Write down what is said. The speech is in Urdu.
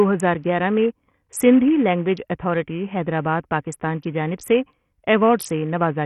دو ہزار گیارہ میں سندھی لینگویج اتھارٹی حیدرآباد پاکستان کی جانب سے ایوارڈ سے نوازا